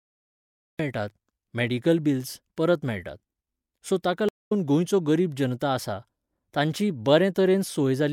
मेळटात, medical bills, परत मेळटात. सो ताका लागून गोंयचो गरीब जनता आसा, तांची बरे तरेन सोय जाल्ली